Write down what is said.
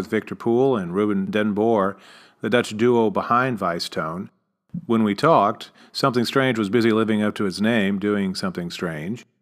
with Victor Poole and Ruben Den Boer, the Dutch duo behind Vicetone. When we talked, Something Strange was busy living up to its name, doing something strange.